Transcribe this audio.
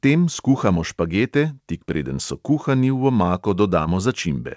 tem skuhamo špagete, tik preden so kuhani, v omako dodamo začimbe.